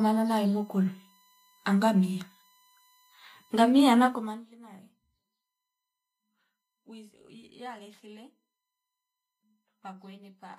nana imu kuli anga mhia ngamia anakoma mli mae wizi iyalifile pakwene paa